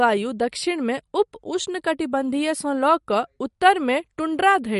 जलवायु दक्षिणमे उप उष्णकटिबन्धीयसँ लऽ कऽ उत्तरमे टुंड्रा धरि